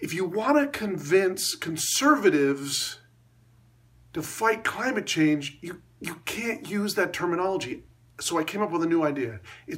If you want to convince conservatives to fight climate change, you you can't use that terminology. So I came up with a new idea. It's